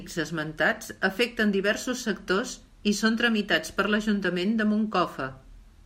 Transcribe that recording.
esmentats afecten diversos sectors i són tramitats per l'Ajuntament de Moncofa.